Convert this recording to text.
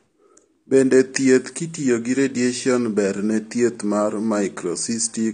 Bende thieth kitiyo gi radiation ber ne thieth mar microcystic